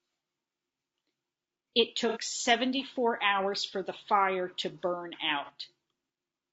It took seventy-four hours for the fire to burn out.